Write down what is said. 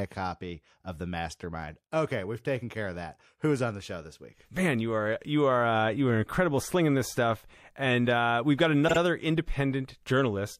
a copy of The Mastermind. Okay, we've taken care of that. Who is on the show this week? Man, you are you are uh, you are incredible slinging this stuff. And uh, we've got another independent journalist